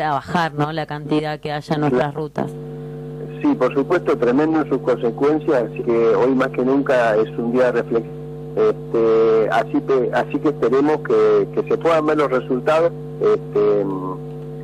a bajar, ¿no? La cantidad que haya en nuestras rutas. Sí, por supuesto, tremendo en sus consecuencias, así que hoy más que nunca es un día de reflexión. Este, así, que, así que esperemos que, se puedan ver los resultados. Este,